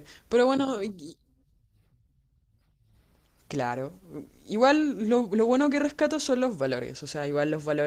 Pero bueno, y- Claro. Igual lo, lo bueno que rescato son los valores, o sea, igual los valores